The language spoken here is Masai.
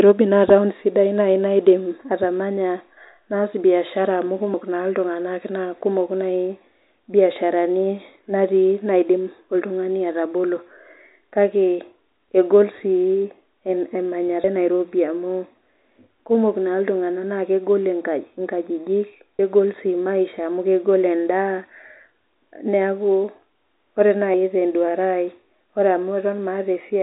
Nairobi naa taun sidai nai naidim atamanya, naas biashara amu kumok naa iltung'ana, naa kumok nai imbiasharani natii naidim oltung'ani atabolo. Kake egol sii emanyata e Nairobi amu kumok naa iltung'ana naa, kegol inkajijik naa kegol sii maisha amu kegol endaa. Neaku kore naaji nanu te enduata aai ore amu eton maata esiai